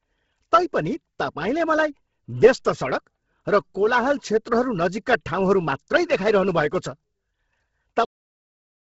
तैपनि तपाईँले मलाई व्यस्त सडक र कोलाहल क्षेत्रहरू नजिकका ठाउँहरू मात्रै देखाइरहनु भएको छ। पनि